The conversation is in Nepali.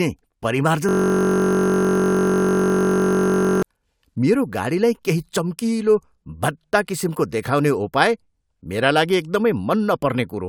परिमार्जनसित मेरो गाडीलाई केही चम्किलो, भद्दा किसिमको देखाउने उपाय मेरा लागि एकदमै मन नपर्ने कुरो